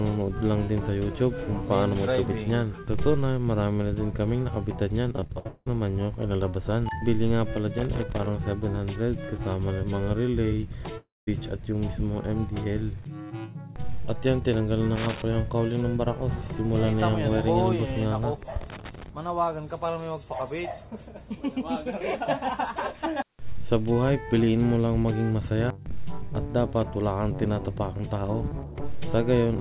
pinanonood lang din sa YouTube kung paano magkabit nyan Totoo na marami na din kaming nakabitan nyan at okay naman yung kinalabasan Bili nga pala dyan ay parang 700 kasama ng mga relay, switch at yung mismong MDL At yan, tinanggal na nga pala yung cowling ng barakos Simulan na yung wiring yan boss nga ka Manawagan ka para may magpakabit Sa buhay, piliin mo lang maging masaya at dapat wala kang tinatapakang tao. Sa gayon